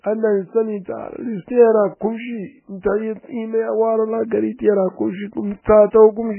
adani tsakwa harari suti yara kumshi imi yakwa hara suti yara kumshi tin tsa tsakwa kumshi